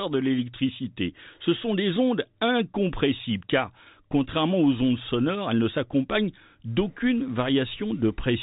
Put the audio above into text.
de l'électricité. Ce sont des ondes incompressibles car Contrairement aux ondes sonores, elles ne s'accompagnent d'aucune variation de pression